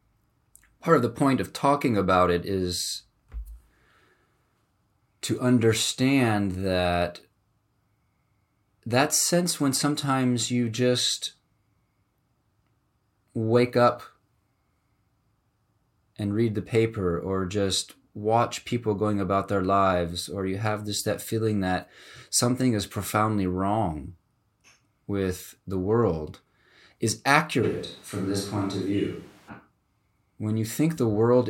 part of the point of talking about it is to understand that that sense when sometimes you just wake up and read the paper or just watch people going about their lives or you have this that feeling that something is profoundly wrong with the world is accurate from this point of view. When you think the world